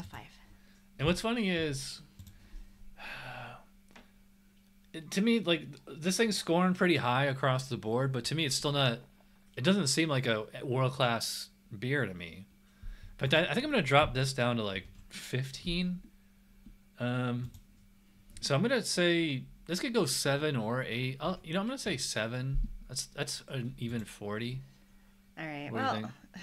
a five. And what's funny is, to me, like this thing's scoring pretty high across the board, but to me, it's still not. It doesn't seem like a world class beer to me. But that, I think I'm gonna drop this down to like 15. Um, so I'm gonna say this could go seven or eight. I'll, you know, I'm gonna say seven. That's that's an even forty. All right. What well,